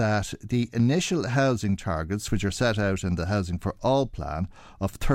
that the initial housing targets, which are set out in the Housing for All plan of